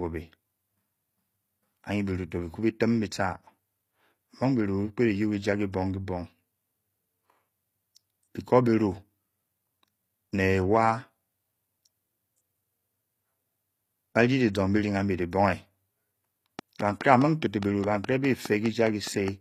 ncup kelu le ewa ba de lesong be den aye ke beneh, na ba muny tah tah be ku ne before be jar kese